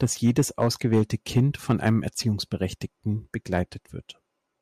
dass jedes ausgewählte Kind von einem Erziehungsberechtigten begleitet wird.